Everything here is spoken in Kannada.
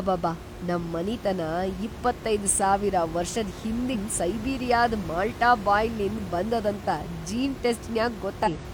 ನಂ ಮನಿತನಾ ಇಪ್ಪತೈದು ಸಾವಿರ ವರ್ಷದ್‌ ಹಿಂದಿನ್ ಸೈಬೀರಿಯಾದ್ ಮಾಲ್ಟಾ ಬಾಯ್‌ಲಿಂದ್‌ ಬಂದದಂತ ಜೀನ್‌ ಟೆಸ್ಟಿನ್ಯಾಗ್‌ ಗೊತ್ತಾಗಿ,